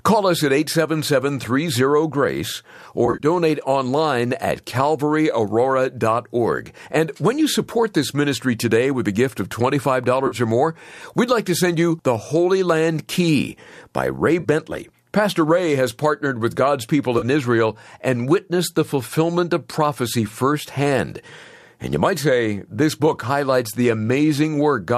Call us at 877 30 GRACE or donate online at calvaryaurora.org. And when you support this ministry today with a gift of $25 or more, we'd like to send you The Holy Land Key by Ray Bentley. Pastor Ray has partnered with God's people in Israel and witnessed the fulfillment of prophecy firsthand. And you might say this book highlights the amazing work